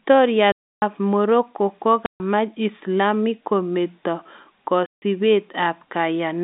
Laitoryat ab Morocco kokamach Islamiek kometo kosibet ab kayanet